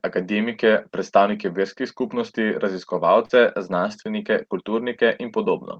akademike, predstavnike verskih skupnosti, raziskovalce, znanstvenike, kulturnike in podobno.